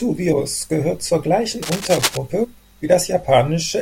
Usutu-Virus gehört zur gleichen Untergruppe wie das